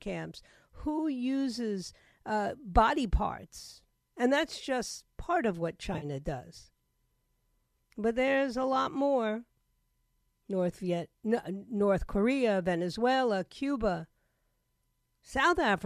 camps? Who uses uh, body parts. And that's just part of what China does. But there's a lot more. North Viet, North Korea, Venezuela, Cuba, South Africa,